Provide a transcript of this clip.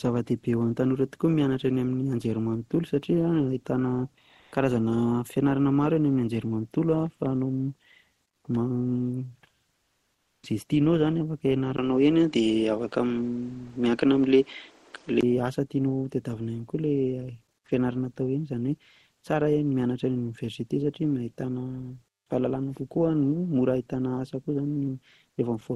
Zava-dehibe hoan'ny tanora tokoa ny mianatra eny amin'ny anjerimanontolo satria ahitana karazana fianarana maro eny amin'ny anjerimanontolo ahafahanao m izay tianao izany afaka hianaranao eny a, miankina amin'ilay le asa tianao ho tadiavina izany koa izay fianarana atao eny izany hoe tsara ny mianatra eny amin'ny oniversite satria mba ahitana fahalalana kokoa no mora ahitana asa koa izany rehefa mivoaka